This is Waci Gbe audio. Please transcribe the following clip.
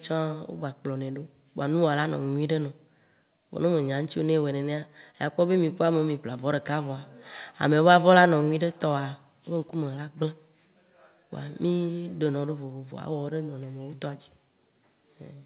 tsã, wo gba kplɔ nɛ ɖo. Kpoa nu woa la nɔ nyui ɖe nɔ. Vɔa ne me nya ŋti o ne ewɔe nenea, ya kpɔ be mì ku amewo mì ƒle avɔ ɖeka vɔa, ameawo ba vɔ la nɔ nyuiɖe vɔa, tɔwoa be ŋkume la gble. Kpoa mì ɖena wo ɖe vovo, kpoa awɔ wo ɖe nɔnɔme nyuitɔa dzi